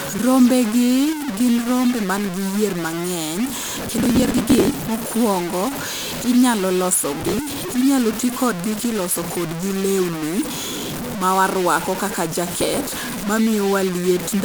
Rombegi gin rombe mangi yier mang'eny kendo yiergi gi mokwongo inyalo ti kodgi kiloso kodgi lewni ma waruako kaka jaket mamiyowa liet